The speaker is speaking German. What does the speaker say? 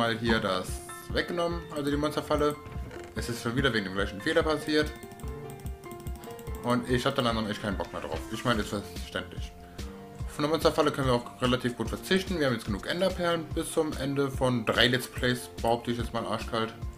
mal hier das weggenommen, also die Monsterfalle. Es ist schon wieder wegen dem gleichen Fehler passiert. Und ich habe dann langsam echt keinen Bock mehr drauf. Ich meine, das ist verständlich. Von unserer Falle können wir auch relativ gut verzichten. Wir haben jetzt genug Enderperlen bis zum Ende von drei Let's Plays, behaupte ich jetzt mal arschkalt.